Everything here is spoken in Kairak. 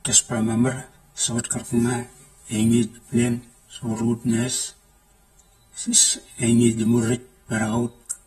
tes para mamar savat karkanga i ainge gi plan savar ut ngia es ainge gi muraritk, berak aut